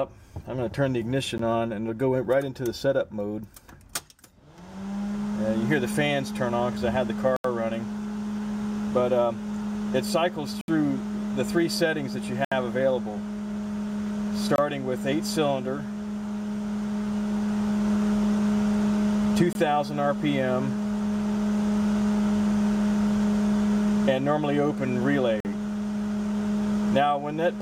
up I'm going to turn the ignition on and it'll go right into the setup mode uh, you hear the fans turn on because I had the car running but um, it cycles through the three settings that you have available starting with 8 cylinder 2000 RPM and normally open relay. Now when that